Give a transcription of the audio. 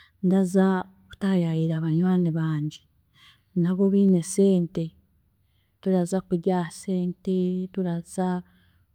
ndaza kutaayaira banywani bangye nabo biine esente turaza kurya aha sente turaza